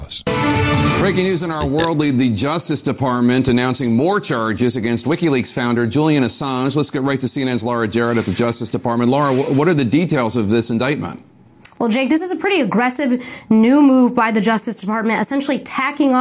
us. Breaking news in our world lead the Justice Department announcing more charges against WikiLeaks founder Julian Assange. Let's get right to CNN's Laura Jarrett at the Justice Department. Laura, what are the details of this indictment? Well, Jake, this is a pretty aggressive new move by the Justice Department, essentially tacking